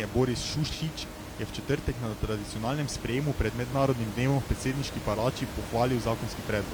Boris Šuštaršič je v četrtek na tradicionalnem sprejemu pred mednarodnim dnevom v predsedniški palači pohvalil zakonski predlog.